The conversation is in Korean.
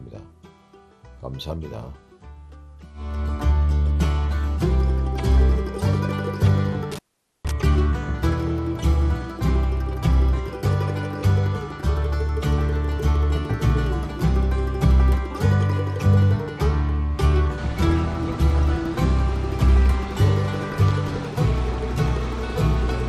감사합니다.